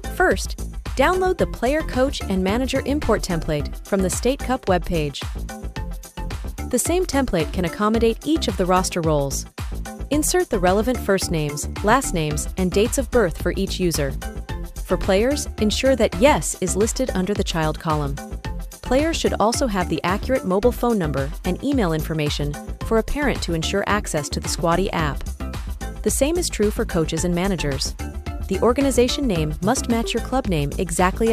First, download the Player Coach and Manager Import template from the State Cup webpage. The same template can accommodate each of the roster roles. Insert the relevant first names, last names, and dates of birth for each user. For players, ensure that Yes is listed under the Child column. Players should also have the accurate mobile phone number and email information for a parent to ensure access to the Squadi app. The same is true for coaches and managers. The organization name must match your club name exactly